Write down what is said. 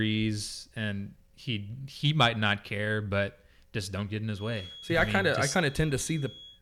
disagrees, and he he might not care, but just don't get in his way. See, I kind of I kind of tend to see the